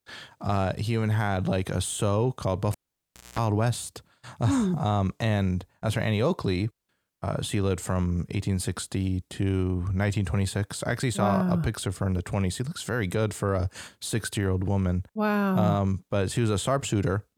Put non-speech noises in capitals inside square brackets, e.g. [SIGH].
Uh, he even had like a show called Buffalo Wild West. Hmm. [LAUGHS] um, and as for Annie Oakley, uh, sea from 1860 to 1926. I actually saw wow. a picture of her in the 20s. She looks very good for a 60 year old woman. Wow. Um, but she was a sharpshooter